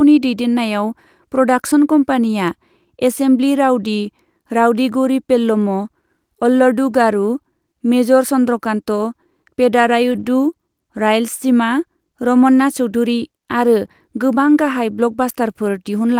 दैदेन्नायाव, production कम्पानीआ 'assembly rowdy, 'Rowdy Gari Pellam', 'Alludu गारू', 'major Chandrakant', 'Pedarayudu', 'Rayalaseema' 'Ramana Chowdhury आरो गोबां गाहाय ब्लकबास्टारफोर दिहुनलांबाय